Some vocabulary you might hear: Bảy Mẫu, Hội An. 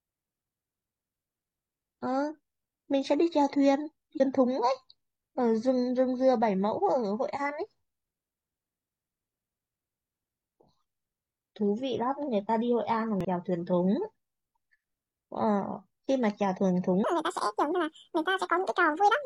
Ờ, mình sẽ đi chèo thuyền, đi thuyền thúng ấy, ở rừng rừng dừa Bảy Mẫu ở Hội An ấy. Thú vị lắm, người ta đi Hội An là người chèo thuyền thúng. Ờ, khi mà chèo thuyền thúng là người ta sẽ kiểu như là người ta sẽ có những cái trò vui lắm,